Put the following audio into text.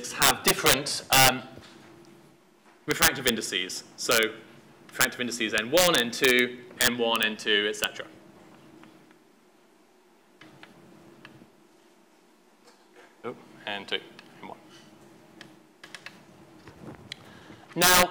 have different um, refractive indices. So refractive indices n1, n2, n1, n2, etc. n2, n1. Now,